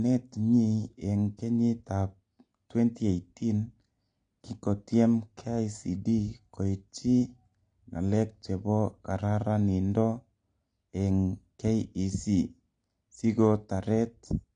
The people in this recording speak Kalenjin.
nyi eng kenyit ab 2018, kikotiem KICD koitchi ng'alek chebo kararanindo eng KEC sikotaret